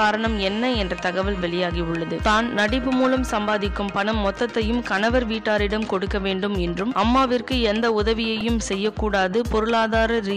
காரணம் என்ன என்ற தகவல் வெளியாகி உள்ளது தான் நடிப்பு மூலம் சம்பாதிக்கும் பணம் மொத்தத்தையும் கணவர் வீட்டாரிடம் கொடுக்க வேண்டும் என்றும் அம்மாவிற்கு எந்த உதவியையும் செய்யக்கூடாது பொருளாதார